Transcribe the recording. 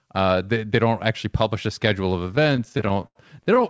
Uh, they, they don't actually publish a schedule of events. They don't they don't